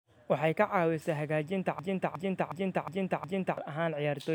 Waxay ka caawisaa hagaajinta gaar ahaan ciyaartoyda.